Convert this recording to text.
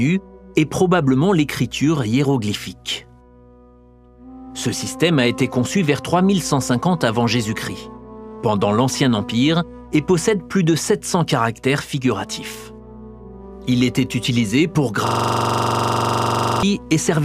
est probablement l'écriture hiéroglyphique. Ce système a été conçu vers 3150 avant Jésus-Christ, pendant l'Ancien Empire, et possède plus de 700 caractères figuratifs. Il était utilisé pour graver poterie et servait